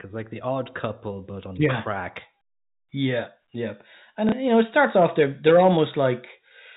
it's like the odd couple but on yeah. crack yeah yeah and you know it starts off they're they're almost like